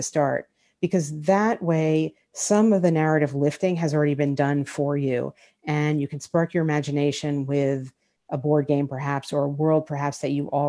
start because that way some of the narrative lifting has already been done for you and you can spark your imagination with a board game perhaps or a world perhaps that you